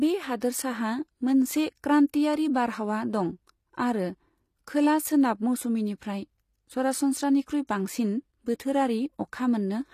बे हादोरसाहा मोनसे क्रान्टियारि बारहावा दं आरो खोला सोनाब मौसुमिनिफ्राय सरासनस्रानिख्रुय बांसिन बोथोरारि अखा मोन्नो